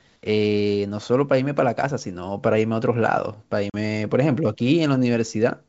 eh, no solo para irme para la casa, sino para irme a otros lados. Para irme, por ejemplo, aquí en la universidad,